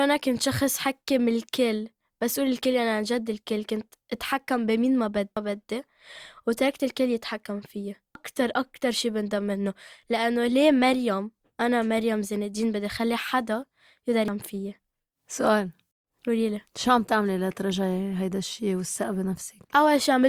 أنا كنت شخص حكم الكل بس قول الكل يعني عن جد الكل كنت اتحكم بمين ما بدي بدي وتركت الكل يتحكم فيي أكتر أكتر شي بندم منه لأنه ليه مريم أنا مريم زين الدين بدي أخلي حدا يقدر فيي سؤال قولي لي شو عم تعملي لترجعي هيدا الشي والثقة بنفسك؟ أول شي عملته